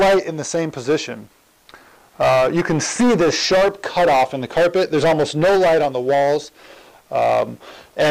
light in the same position, uh, you can see this sharp cutoff in the carpet. There's almost no light on the walls. Um, and